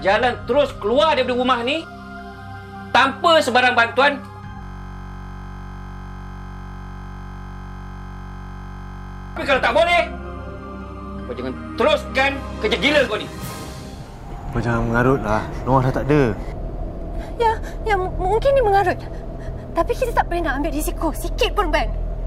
jalan terus keluar daripada rumah ni tanpa sebarang bantuan, kalau tak boleh, kau jangan teruskan kerja gila kau ni. Kau jangan mengarutlah. Noah dah tak ada. Ya, ya mungkin ni mengarut. Tapi kita tak boleh nak ambil risiko sikit pun, Ben.